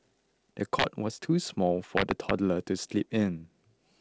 the cot was too small for the toddler to sleep in